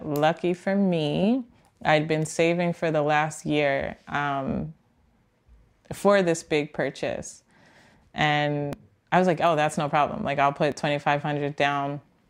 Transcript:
lucky for me, I'd been saving for the last year um, for this big purchase, and I was like, "Oh, that's no problem. Like, I'll put twenty five hundred down."